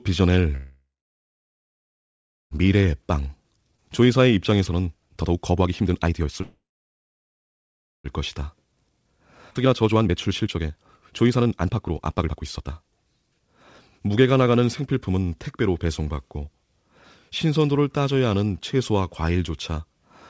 빚어낼 미래의 빵. 조이사의 입장에서는 더더욱 거부하기 힘든 아이디어였을 것이다. 가뜩이나 저조한 매출 실적에 조이사는 안팎으로 압박을 받고 있었다. 무게가 나가는 생필품은 택배로 배송받고 신선도를 따져야 하는 채소와 과일조차